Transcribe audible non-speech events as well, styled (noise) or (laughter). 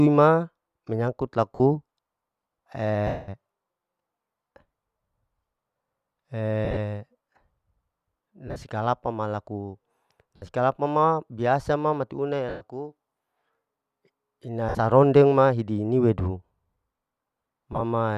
ma menyangkut laku (hesitation) (hesitation) nasi kalapa ma laku nasi kalapa na biasa ma matiuna laku ina sarondeng ma hidi ini widu ma mae